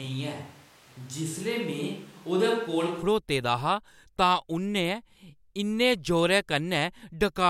नेईं ऐ। जिसलै में उʼदे कोल खड़ोते दा हा तां उन्नै इन्ने जोरै कन्नै डकार